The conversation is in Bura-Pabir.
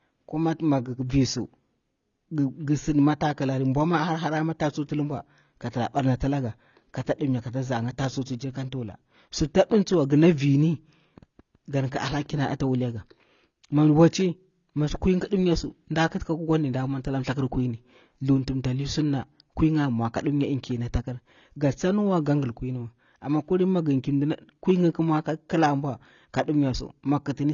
magu visu gusida ta ƙutar nbuwa mah harhareri ta tsukti lumbwa kara baratilaga kata duniya kata zankina kata tsukti giri kah tuwula. Sutita bɗan tsuwa gana viri ganka alhalcin ata ulega, an waci kuyinkha ku duniya su dah ƙuti ƙah kukwani nda mmuntala nthlakar kwai ni, thuw ntimtali sumah ƙwari kha an nmwa kah duniya l kini ata kar, ka tsiniwa ga ngal kwainiwa. amah kulini wakwai kumwah ka ƙalah nya nbuwa ka dunmiya su ka ƙatini